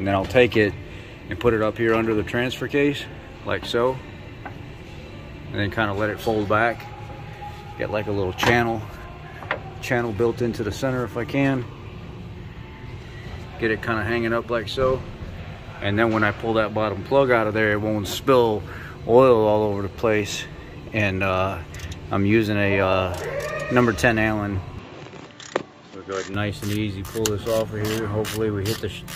and then I'll take it and put it up here under the transfer case like so and then kind of let it fold back get like a little channel channel built into the center if I can get it kind of hanging up like so and then when I pull that bottom plug out of there it won't spill oil all over the place and uh, I'm using a uh, number 10 Allen Go like nice and easy pull this off of here. Hopefully we hit the